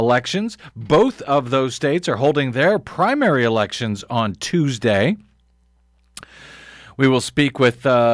elections. Both of those states are holding their primary elections on Tuesday. We will speak with uh,